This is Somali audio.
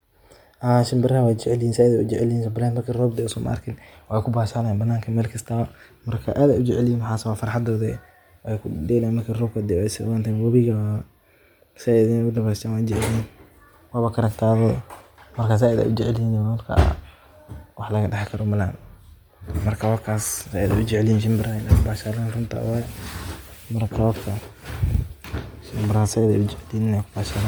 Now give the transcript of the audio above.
shinbirahayga waxey jecel yihin in ay